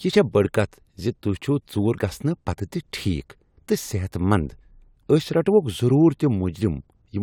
چھےٚ بٔڑ کتھ ز تہۍ چھوٕ ژُور گژھنہٕ پتہٕ تہِ ٹھیٖک تہٕ صحت مند أسۍ رٹوکھ ضرور تم مجرم یمو